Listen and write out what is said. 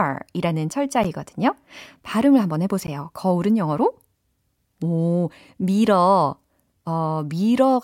이라는 철자이거든요. 발음을 한번 해 보세요. 거울은 영어로 오, 미러. 어, 미러가